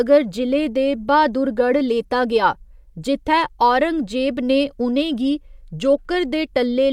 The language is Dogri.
जिले दे बहादुरगढ़ लेता गेआ, जित्थै औरंगजेब ने उ'नें गी जोकर दे टल्ले